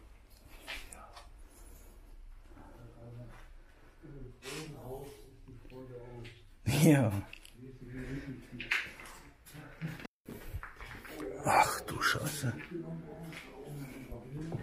Ja. Ach du Scheiße.